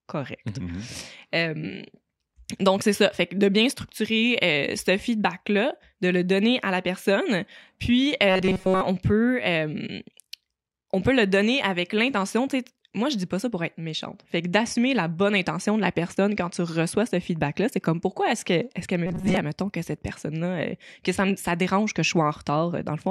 correct. Mhm. Mhm. Euh, donc, c'est ça. Fait que de bien structurer euh, ce feedback-là, de le donner à la personne. Puis, euh, des fois, on peut on peut le donner avec l'intention, tu sais, moi, je dis pas ça pour être méchante. Fait que d'assumer la bonne intention de la personne quand tu reçois ce feedback-là, c'est comme pourquoi est-ce qu'elle est qu'elle me dit, admettons, que cette personne-là, euh, que ça, me, dérange que je sois en retard, euh, dans le fond,